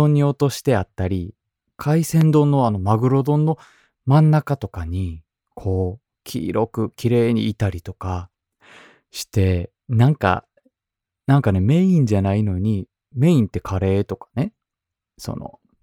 んに落としてあったり、海鮮丼のあのマグロ丼の真ん中とかに、こう、黄色く綺麗にいたりとかして、なんか、なんかね、メインじゃないのに、メインってカレーとかね、その、